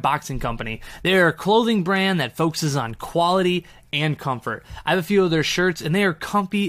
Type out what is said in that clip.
Boxing Company. They are a clothing brand that focuses on quality and comfort. I have a few of their shirts and they are comfy